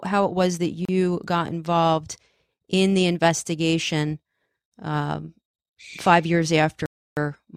how it was that you got involved in the investigation um, five years after